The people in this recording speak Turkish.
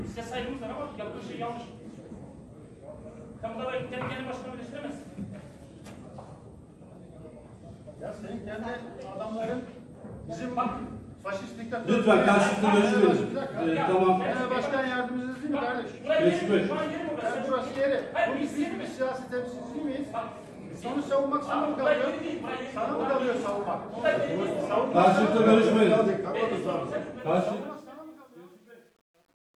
Size saygımız var ama yaptığı şey yanlış. Kamuda da kendi başına bile söylemez. Ya senin kendi adamların bizim bak Faşist Lütfen karşılıklı görüşmeyelim. Ee, tamam. Genel başkan yardımcınız değil mi kardeş? Meşgul. Yani burası yeri. Hayır, Biz, biz, biz siyasi temsilci miyiz? Sonu savunmak sana mı kalıyor? Sana mı kalıyor savunmak? Karşılıklı görüşmeyelim. Savunmak sana mı kalıyor? Meşgul Bey. Karşılıklı